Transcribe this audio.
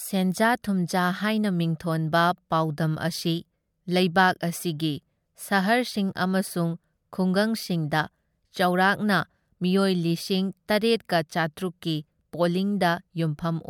ꯁꯦꯟꯖꯥ ꯊꯨꯝꯖꯥ ꯍꯥꯢꯅ ꯃꯤꯡꯊꯣꯟꯕ ꯄꯥꯎꯗꯝ ꯑꯁꯤ ꯂꯩꯕꯥꯛ ꯑꯁꯤꯒꯤ ꯁꯍꯔꯁꯤꯡ ꯑꯃꯁꯨꯡ ꯈꯨꯡꯒꯪꯁꯤꯡꯗ ꯆꯥꯎꯔꯥꯛꯅ ꯃꯤꯑꯣꯏ ꯂꯤꯁꯤꯡ ꯇꯔꯥꯠꯀ ꯆꯥꯇ꯭ꯔꯨꯛꯀꯤ ꯄꯣꯂꯤꯡꯗ ꯌꯨꯝꯐꯝ